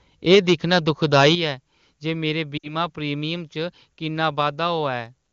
एह् दिक्खना दुखदाई ऐ जे मेरे बीमा प्रीमियम च किन्ना बाद्धा होआ ऐ।